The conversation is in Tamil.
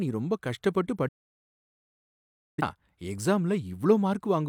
நீ ரொம்ப கஷ்டப்பட்டு ஆனா எக்ஸாம்ல இவ்ளோ மார்க்